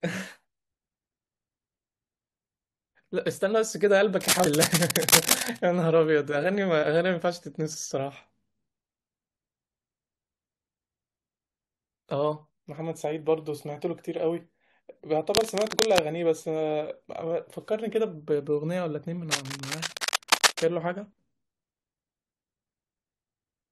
لا استنى بس كده قلبك يحاول الله يا نهار ابيض اغاني ما اغاني ما ينفعش تتنسي الصراحه اه محمد سعيد برضو سمعت له كتير قوي بيعتبر سمعت كل اغانيه بس آه، آه، فكرني كده ب- باغنيه ولا اتنين من من معاه فاكر له حاجه